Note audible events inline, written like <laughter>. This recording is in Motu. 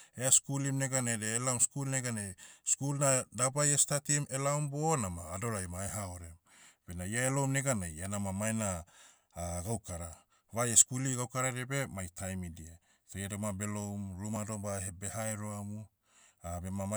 Eha skulim neganai da elaom school neganai, school na dabai <hesitation> statim elaom bona ma adorai ma eha orem. Bena ia eloum neganai ia nama maena, <hesitation> gaukara. Vaia skuli gaukaradia beh mai taimidia. Toh ia dama beloumu ruma doma he- beha eroamu, <hesitation> bema